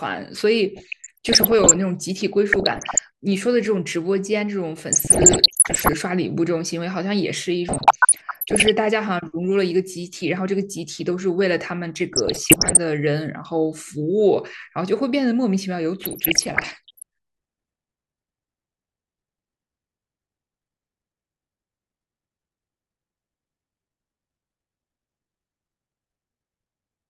团，所以就是会有那种集体归属感。你说的这种直播间这种粉丝就是刷礼物这种行为，好像也是一种，就是大家好像融入了一个集体，然后这个集体都是为了他们这个喜欢的人，然后服务，然后就会变得莫名其妙有组织起来。